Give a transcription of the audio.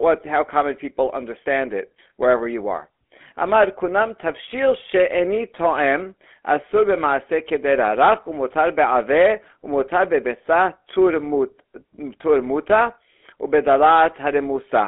what how common people understand it wherever you are. Amar kunam אמר כונם תבשיל שאיני תואם, אסור במעשה כדרערך ומותר בעבה ומותר tur muta ubedalat הרמוסה